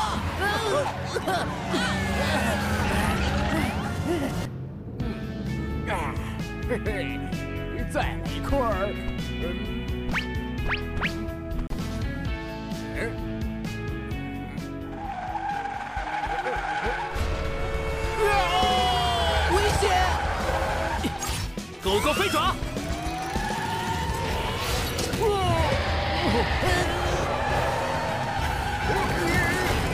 嘿嘿，在一块儿。嗯。嗯。危险！狗狗飞爪。啊！啊！啊！